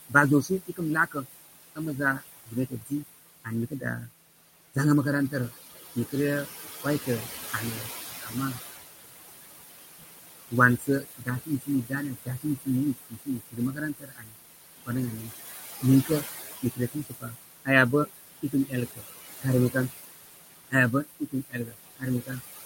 baa losu i kəm laakə ən məza jimeta di. Ani mi kə da zangə makaranta rə, mi kə re waykə ami rə. Ama, wan sə gasini sa nii dantel gasimi sə mi bə' mi kpi sə mi gɨ nə makaranta rə ani, wan ən ani, niŋkə mi kə resə musə pa. Aya bə i kinai 'yalkə'. karmi kan. Aya bə i kəmi 'yalkə karmikan. Niŋkə